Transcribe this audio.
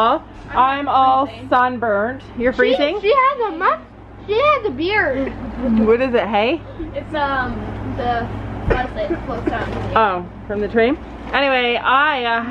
I'm, I'm all sunburned. You're freezing? She, she has a muff. She has a beard. what is it, Hey. It's um the sunset Oh, from the tree? Anyway, I uh,